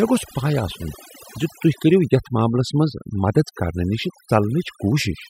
گوٚژھ پَے آسُن زِ تُہۍ كرِو یتھ معاملس منز مدد کرنہ نِشہِ ژلنٕچ كوشِش۔